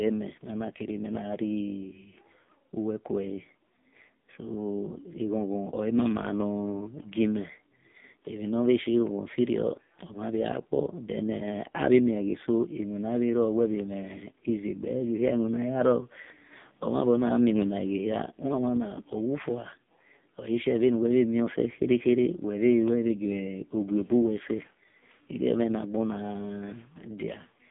yeme so eghon o emama gi me emhi nor bhe shie ghon ghon sirio omhan bhe gha kpor omhan bhor nagha mi wina eghehia owu fua oleye whe gha lur khere eghehia owu fua oleye whe ghalue khere bhe bobuwel sel irie emhn nagbona dia